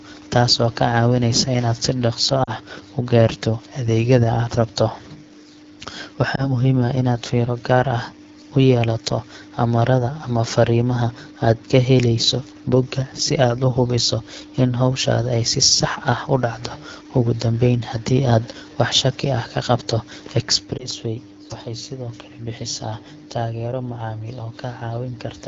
taasoo kaa caawinaysa inaad si dhaqso ah u gaarto adeegyada aad rabto. Waxaa muhiim ah inaad fiiro gaar ah u yeelato amarada ama fariimaha aad ka helayso bogga si aad u hubiso in hawshaada ay si sax ah u dhacdo. Ugu dambeyn, haddii aad wax shaki ah ka qabto, Express Way waxay sidoo kale bixisaa taageero macaamiil oo kaa caawin karta